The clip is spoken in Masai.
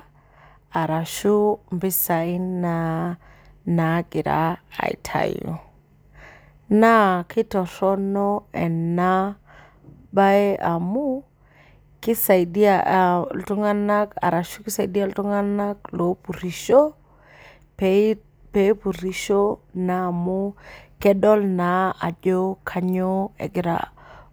arashu mpisai nagira aitau na ketoronok enabae amu kisaidia ltunganak opurisho pepurisho aau kedol ajo kanyio egira